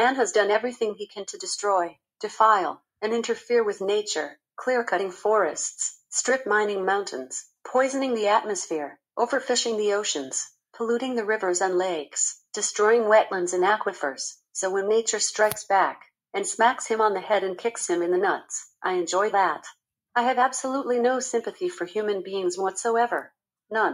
man has done everything he can to destroy, defile, and interfere with nature, clear-cutting forests, strip-mining mountains, poisoning the atmosphere, overfishing the oceans, polluting the rivers and lakes, destroying wetlands and aquifers, so when nature strikes back, and smacks him on the head and kicks him in the nuts, I enjoy that. I have absolutely no sympathy for human beings whatsoever. None.